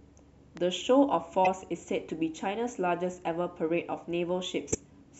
the show of force is said to be China's largest ever parade of naval ships